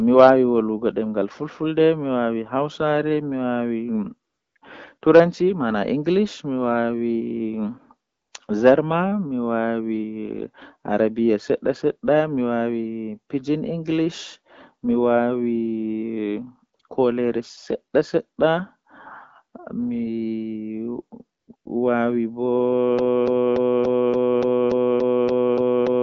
didi fuu handi gomnati kam huwa amma ko handi lorna hakkilo masin kanjum woni hakkila be ummatoore woni nderwuro ummtoore nder wuro kambe woni gomnati hakkila be